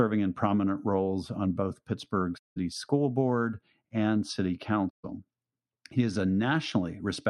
serving in prominent roles on both Pittsburgh City School Board and City Council. He is a nationally respected